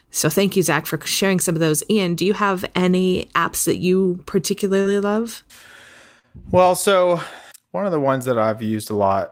So thank you, Zach, for sharing some of those. Ian, do you have any apps that you particularly love? Well, so one of the ones that I've used a lot